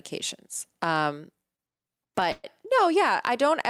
medications. Um, but no, yeah, I don't